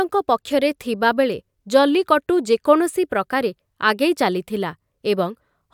ପକ୍ଷରେ ଥିବାବେଳେ ଜଲ୍ଲିକଟ୍ଟୁ ଯେକୌଣସି ପ୍ରକାରେ ଆଗେଇ ଚାଲିଥିଲା ଏବଂ